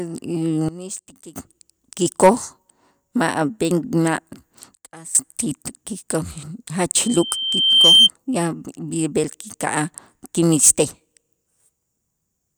mix ti ki- kikoj ma' a' b'en ma' k'as ti jach luk' kikoj yan b'el kika'aj kimiistej.